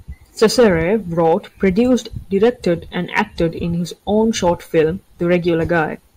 Cecere wrote, produced, directed and acted in his own short film, "The Regular Guy".